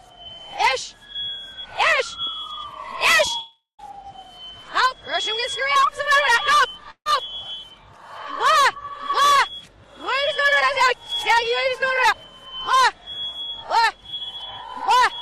哎是哎是哎是，好，我兄弟吃个饭，怎么了？好，好，我我我你怎么了？谁谁你怎么了？啊！